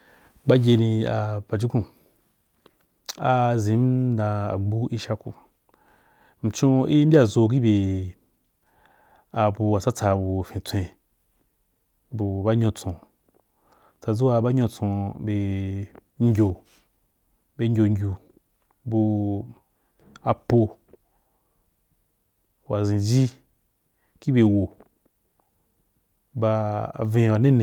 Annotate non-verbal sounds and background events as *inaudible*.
Gbagyeni *hesitation* qapajukuu *noise* azem ndau agbu ishaku ma chon i mbyazo kibyee aburtsatsa bu, akentwe bu banyatsan tsazau ba nyatson bei gyo, bei ngyogy bu apo wa zinji kibyewo baa ovem wa nene